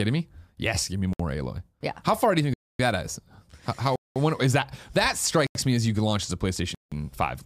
kidding me? Yes, give me more Aloy. Yeah. How far do you think that is? How, that? That strikes me as you could launch as a PlayStation 5